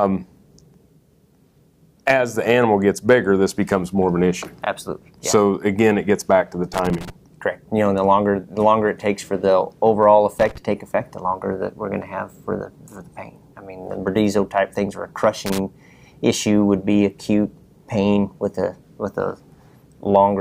um, as the animal gets bigger, this becomes more of an issue. Absolutely. Yeah. So again, it gets back to the timing. Correct. You know, the longer the longer it takes for the overall effect to take effect, the longer that we're going to have for the for the pain. I mean, the Burdizzo type things where a crushing issue would be acute pain with a with a longer